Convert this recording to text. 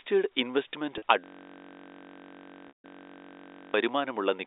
registered investment വരുമാനമുള്ള